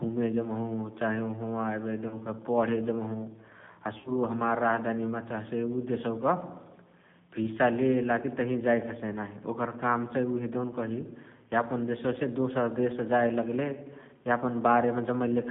घुमे जेबहु । चाहे ओहावाअ एबे देउकही पण्हे जेबहु । हसे उअ हमार राहदानिमा चाही हसे उ देशवक भिसा लेलाके तही जाएके हसइ नाही । ओकर काम चाइ उहे देउनकही यापन देशवसे दोसर देश जाए लगले यापन बारेमा जाममे